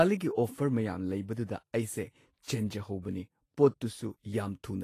ꯗꯤꯋꯥꯂꯤꯒꯤ ꯑꯣꯐꯔ ꯃꯌꯥꯝ ꯂꯩꯕꯗꯨꯗ ꯑꯩꯁꯦ ꯆꯦꯟꯖꯍꯧꯕꯅꯦ ꯄꯣꯠꯇꯨꯁꯨ ꯌꯥꯝ ꯊꯨꯅ